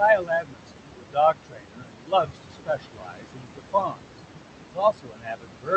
Kyle Admundson is a dog trainer and loves to specialize in Griffons, but he's also an avid bird hunter.